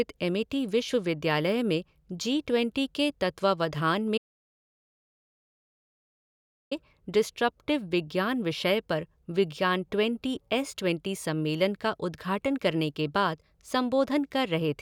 Amity विश्वविद्यालय में G twenty के तत्वावधान में लिए डिस्रप्टिव विज्ञान विषय पर विज्ञान ट्वेंटी एस ट्वेंटी सम्मेलन का उद्घाटन करने के बाद संबोधन कर रहे